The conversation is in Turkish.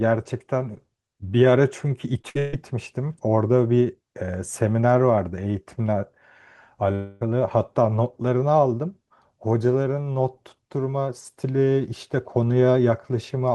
gerçekten bir ara çünkü İTÜ'ye gitmiştim. Orada bir e, seminer vardı eğitimle alakalı. Hatta notlarını aldım. Hocaların not tutturma stili, işte konuya yaklaşımı,